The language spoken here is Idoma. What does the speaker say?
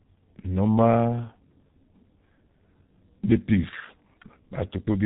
n'nọ maa, native n'atukpo ge